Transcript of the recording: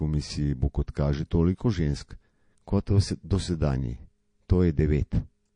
komisiji bo, kot kaže, toliko žensk kot v dosedanji, to je devet.